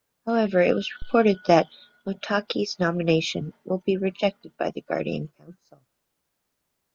However, it was reported that Mottaki's nomination will be rejected by Guardian Council.